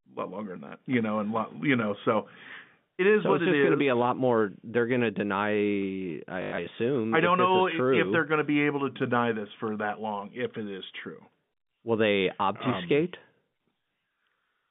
lot longer than that, you know, and lot, you know, so it is so what it's just it going to be a lot more. They're going to deny. I, I, assume. I don't know if they're going to be able to deny this for that long. If it is true, will they obfuscate? Um,